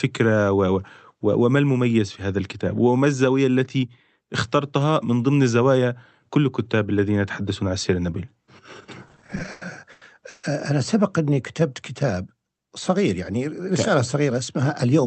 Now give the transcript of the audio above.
الفكرة و و وما المميز في هذا الكتاب وما الزاوية التي اخترتها من ضمن زوايا كل الكتاب الذين يتحدثون عن السيرة النبيل آه، أنا سبق أني كتبت كتاب صغير يعني رسالة نعم. صغيرة اسمها اليوم